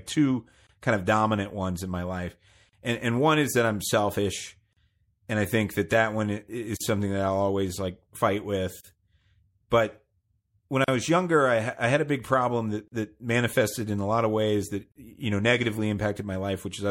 two kind of dominant ones in my life, and and one is that I'm selfish, and I think that that one is something that I'll always like fight with, but when I was younger, I, I had a big problem that, that manifested in a lot of ways that you know negatively impacted my life, which is I